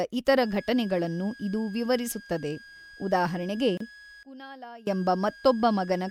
ಇತರ ಘಟನೆಗಳನ್ನು ಇದು ವಿವರಿಸುತ್ತದೆ, ಉದಾಹರಣೆಗೆ ಕುನಾಲಾ ಎಂಬ ಮತ್ತೊಬ್ಬ ಮಗನ